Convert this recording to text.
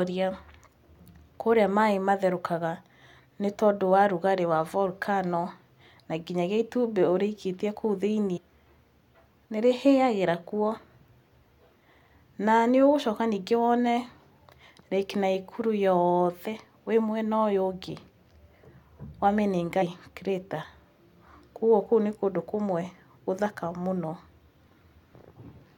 kũrĩa maĩ matherũkaga nĩ tondũ wa ũrugarĩ wa volacano, na nginyagia itumbĩ ũrĩikĩtie kũu thĩinĩ nĩ rĩhĩagĩra kuo. Na nĩ ũgũcoka ningĩ wone Lake Nakuru yothe wĩ mwena ũyũ ũngĩ wa Menengai Crater. Koguo kũu nĩ kũndũ kũmwe gũthaka mũno.